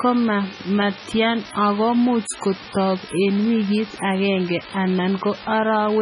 komatatyaa akomuuch kotak eng wikit agenge anan ko arawek